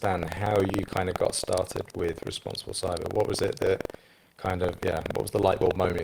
understand how you kind of got started with responsible cyber. What was it that kind of yeah? What was the light bulb moment you